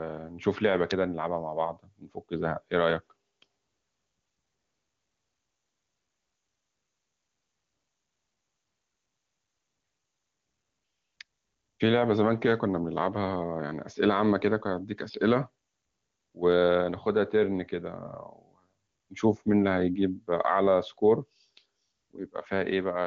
نشوف لعبه كده نلعبها مع بعض نفك زهق ايه رايك في لعبه زمان كده كنا بنلعبها يعني اسئله عامه كده كنت اديك اسئله وناخدها ترن كده نشوف مين اللي هيجيب اعلى سكور ويبقى فيها ايه بقى